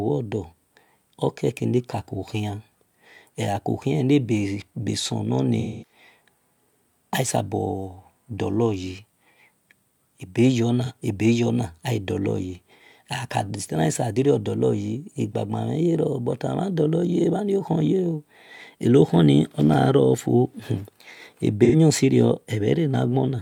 bho dor okheke neka ko khian okhie ne be sonor ni asubor dolor yi ebeyo na ebe yona aghi dolor yi ebeyo na ebe yona aghi dolor yi ona ka dirio dolo yi igba gban mhen ghi ro but amhan dolor yi enokhoni ona fo ebeyon sirio ebhe re na gbona